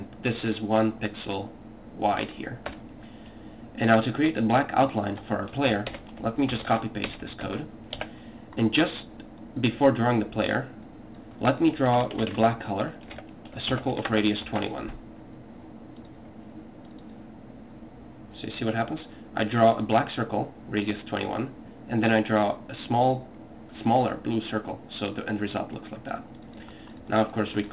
this is one pixel wide here. And now to create a black outline for our player, let me just copy paste this code. And just before drawing the player, let me draw with black color a circle of radius 21. So you see what happens? I draw a black circle, radius 21, and then I draw a small, smaller blue circle, so the end result looks like that. Now of course we